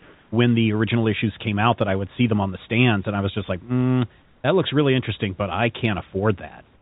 when the original issues came out that I would see them on the stands, and I was just like, mm, "That looks really interesting," but I can't afford that.